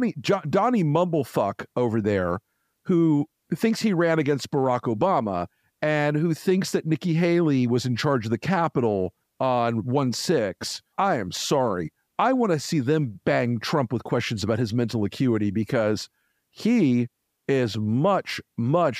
jo- Donnie Mumblefuck over there, who thinks he ran against Barack Obama and who thinks that Nikki Haley was in charge of the Capitol on one six, I am sorry. I want to see them bang Trump with questions about his mental acuity because he is much, much